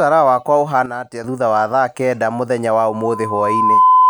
wakwa ũhana atĩa thutha wa thaa kenda mũthenya wa ũmũthĩ hwaĩ-inĩ